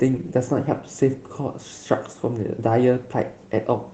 does not help to save sharks from their dire plight at all